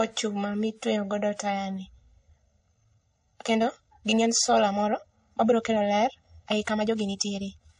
chuma mitweyo godo taya ni. Kendo gini en sola moro mabiro kelo ler iyi kama jogi nitiere.